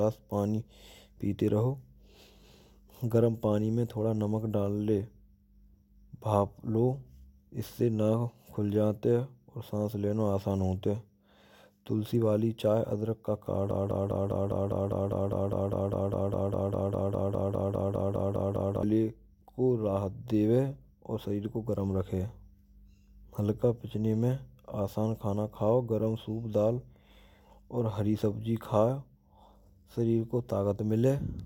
gilaas paanee peete raho. Garam Pani mai thoda namak daal lein. Bhaap lo, Isee never khul jat hay Aur saans lena aasaan hoto hain. Tulasee vaale chaay ka kaadha gale ko raahat deven. Aur shareer ko garm rakhen. Halka pachne mein aasan khaana khao. Garam soop daal aur haree sabjee kha shareer ko taakat mile.